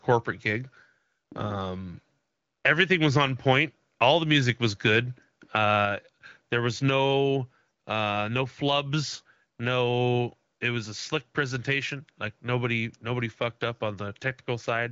corporate gig. Um, everything was on point. All the music was good. Uh, there was no uh, no flubs. No, it was a slick presentation. Like nobody nobody fucked up on the technical side.